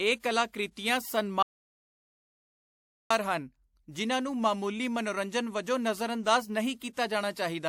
ਇਹ ਕਲਾਕ੍ਰਿਤੀਆਂ ਸਨਮਾਨ ਹੱਕਦਾਰ ਹਨ, ਜਿਨ੍ਹਾਂ ਨੂੰ ਮਾਮੂਲੀ ਮਨੋਰੰਜਨ ਵਜੋਂ ਨਜ਼ਰਅੰਦਾਜ਼ ਨਹੀਂ ਕੀਤਾ ਜਾਣਾ ਚਾਹੀਦਾ।